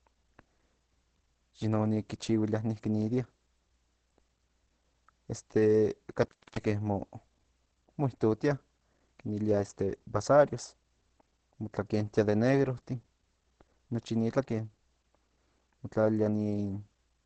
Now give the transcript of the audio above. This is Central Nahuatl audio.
Yin onic ki chilhuilia niki in ni día kate mieke mo itotia kin ilia basarios mo tlakentia de tliliki nochi in ni tlaken mo tlalilia